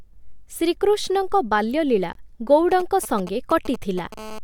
ଶ୍ରୀକୃଷ୍ଣଙ୍କ ବାଲ୍ୟଲୀଳା ଗଉଡ଼ଙ୍କ ସଙ୍ଗେ କଟିଥିଲା ।